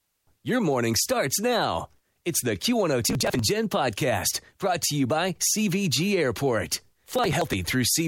Your morning starts now. It's the Q102 Jeff and Jen podcast brought to you by CVG Airport. Fly healthy through